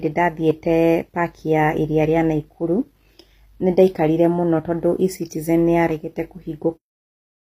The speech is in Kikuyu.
ndathiĩte park ya iria rĩa Naikuru, nĩ ndaikarire mũno tondũ eCitizen nĩ yaregete kũhingũka na twarĩ